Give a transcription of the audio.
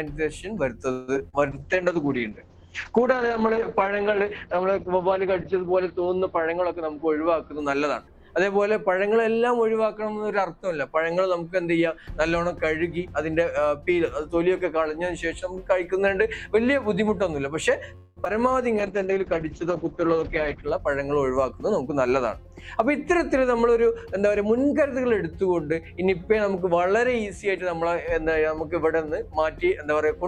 sanitisation വരുത്തത് വരുത്തേണ്ടത് കൂടിയുണ്ട് കൂടാതെ നമ്മൾ പഴങ്ങൾ നമ്മൾ വവ്വാൽ കടിച്ചതുപോലെ തോന്നുന്ന പഴങ്ങളൊക്കെ നമുക്ക് ഒഴിവാക്കുന്നത് നല്ലതാണ് അതേപോലെ പഴങ്ങളെല്ലാം ഒഴിവാക്കണം എന്നൊരു അർത്ഥമില്ല പഴങ്ങൾ നമുക്ക് എന്ത് ചെയ്യാം നല്ലോണം കഴുകി അതിന്റെ പീൽ തൊലിയൊക്കെ കളഞ്ഞതിന് ശേഷം നമുക്ക് കഴിക്കുന്നതുകൊണ്ട് വലിയ ബുദ്ധിമുട്ടൊന്നുമില്ല പക്ഷെ പരമാവധി ഇങ്ങനത്തെ എന്തെങ്കിലും കടിച്ചതോ കുത്തുള്ളതൊക്കെ ആയിട്ടുള്ള പഴങ്ങൾ ഒഴിവാക്കുന്നത് നമുക്ക് നല്ലതാണ് അപ്പൊ ഇത്തരത്തിൽ നമ്മളൊരു എന്താ പറയുക മുൻകരുതുകൾ എടുത്തുകൊണ്ട് ഇനിയിപ്പോ നമുക്ക് വളരെ ഈസി ആയിട്ട് നമ്മളെ എന്താ നമുക്ക് ഇവിടെ നിന്ന് മാറ്റി എന്താ പറയുക